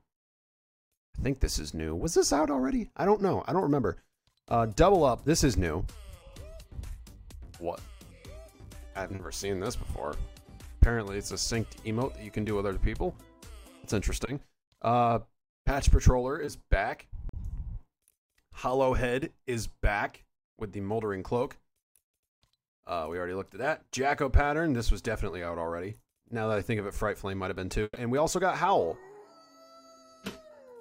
I think this is new. Was this out already? I don't know. I don't remember. Uh, double Up. This is new. What? I've never seen this before. Apparently, it's a synced emote that you can do with other people. That's interesting. Uh, Patch Patroller is back. Hollowhead is back with the Moldering Cloak. Uh, we already looked at that. Jacko Pattern, this was definitely out already. Now that I think of it, Fright Flame might have been too. And we also got Howl.